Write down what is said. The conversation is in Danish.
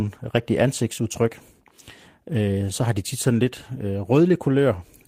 rigtig ansigtsudtryk. Øh, så har de tit sådan lidt øh, rødlig kulør